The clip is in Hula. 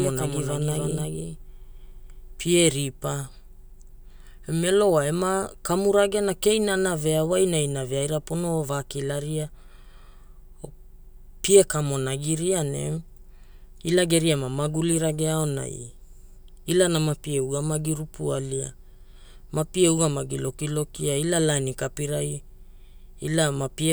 pie kamonagi vanagi, pie ripa. Melo wa ema kamu ragena keinana vea wa inaina veaira pono vakilaria, pie kamonagiria ne ila geria wa maguli rage aonai ilana mapie ugamagi ropu alia, mapie ugamagi lokilokia ila laani kapirai ila mapie